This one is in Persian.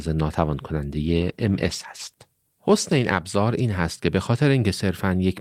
ناتوان کننده MS هست حسن این ابزار این هست که به خاطر اینکه صرفا یک